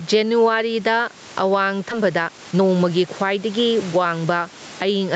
ꯖꯅꯨꯋꯥꯔꯤꯗ ꯑꯋꯥꯡ ꯑꯌꯥꯝꯕꯗ ꯅꯣꯡꯃꯒꯤ ꯈ꯭ꯋꯥꯏꯗꯒꯤ ꯋꯥꯡꯕ ꯑꯌꯤꯡ